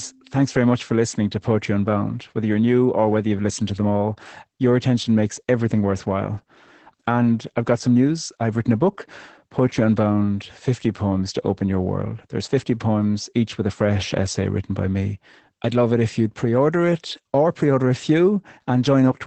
thanks very much for listening to Poetry Unbound, whether you're new or whether you've listened to them all. Your attention makes everything worthwhile. And I've got some news. I've written a book, Poetry Unbound 50 Poems to Open Your World. There's 50 poems, each with a fresh essay written by me. I'd love it if you'd pre order it or pre order a few and join up to